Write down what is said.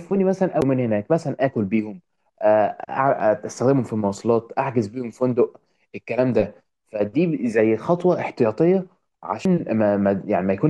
مثلا يومين هناك مثلا اكل بيهم آه، أع- استخدمهم في المواصلات احجز بيهم فندق الكلام ده فدي زي خطوه احتياطيه عشان ما ما- يعني ما